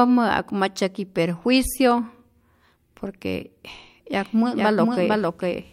ja'ku ma tzyäki perjuicio por que 'yakmä'npa lo que